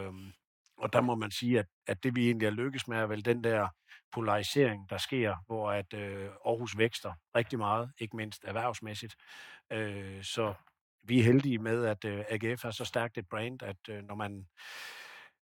Øh, og der må man sige, at, at det vi egentlig er lykkes med, er vel den der polarisering, der sker, hvor at øh, Aarhus vækster rigtig meget, ikke mindst erhvervsmæssigt. Øh, så vi er heldige med, at øh, AGF er så stærkt et brand, at øh, når man